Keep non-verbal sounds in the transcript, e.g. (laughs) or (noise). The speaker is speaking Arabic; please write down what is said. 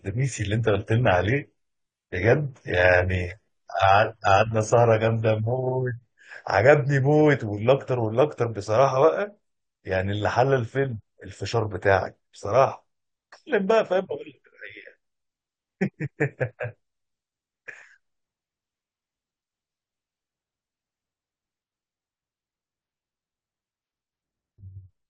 الاندونيسي اللي انت قلت لنا عليه بجد يعني قعد- قعدنا سهرة جامدة موت عجبني موت والاكتر والاكتر بصراحة بقى يعني اللي حل الفيلم الفشار بتاعك بصراحة اتكلم بقى فاهم بقول لك الحقيقة (laughs)